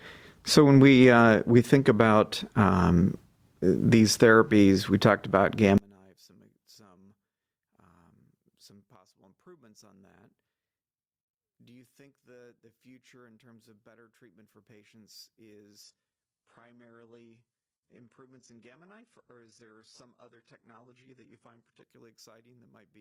So when we uh, we think about um, these therapies, we talked about gamma knife, some some um, some possible improvements on that. Do you think the the future in terms of better treatment for patients is primarily improvements in gamma knife, or is there some other technology that you find particularly exciting that might